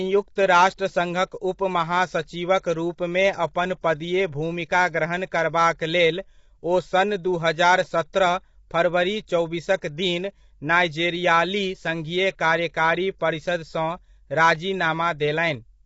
संयुक्त राष्ट्र सङ्घक उप महासचिवक रूपमे अपन पदीय भूमिका ग्रहण करबाक लेल ओ सन् दू हजार सत्रह फरवरी चौबीसक दिन नाइजेरियाली सङ्घीय कार्यकारी परिषदसँ राजिनामा देलनि।